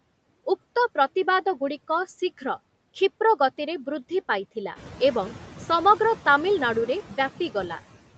ଉକ୍ତ ପ୍ରତିବାଦଗୁଡ଼ିକ ଶୀଘ୍ର କ୍ଷିପ୍ର ଗତିରେ ବୃଦ୍ଧି ପାଇଥିଲା ଏବଂ ସମଗ୍ର ତାମିଲନାଡ଼ୁରେ ବ୍ୟାପିଗଲା ।